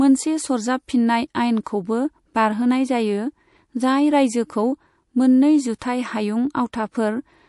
मोनसे सराजाबफिन्नाय आइनखौबो बारहोनाय जायो, जाय रायजोखौ मोन्नै जुथाइ हायुं आवथाफोर,